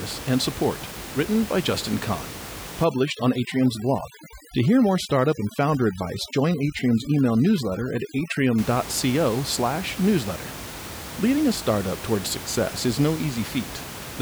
and Support, written by Justin Kan, published on Atrium's blog. To hear more startup and founder advice, join Atrium's email newsletter at atrium.co slash newsletter. Leading a startup towards success is no easy feat.